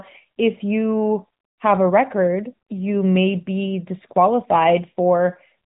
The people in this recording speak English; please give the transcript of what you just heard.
if you have a record, you may be disqualified for